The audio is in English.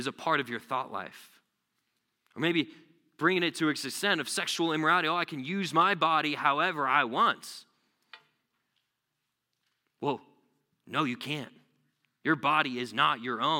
a part of your thought life? Or maybe bringing it to its extent of sexual immorality. Oh, I can use my body however I want. Well, no, you can't. Your body is not your